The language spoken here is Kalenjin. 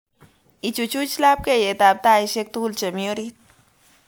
Ichuchuch labkeiyetab taishek tugul chemi orit